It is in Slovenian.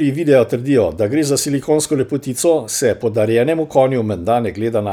videa trdijo, da gre za silikonsko lepotico, se podarjenemu konju menda ne gleda